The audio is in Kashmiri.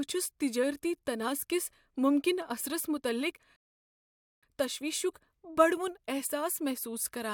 چھس تجٲرتی تنازعہ کس ممکنہٕ اثرس متعلق تشویشک بڑوُن احساس محسوس کران۔